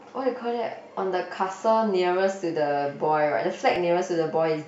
what do you call that on the castle nearest to the boy right the flag nearest to the boy is